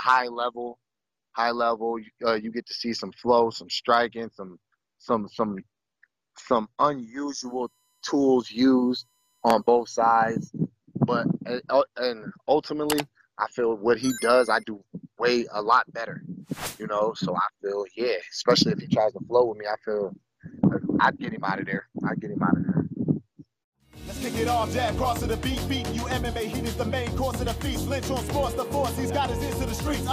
high level, high level. Uh, you get to see some flow, some striking, some some some some unusual tools used on both sides. But uh, and ultimately, I feel what he does, I do way a lot better. You know, so I feel yeah, especially if he tries to flow with me, I feel I'd get him out of there. I'd get him out of there. Kick it off, jab, cross to the beat, beating you MMA heat is the main course of the feast. Lynch on sports, the force, he's got his ears to the streets.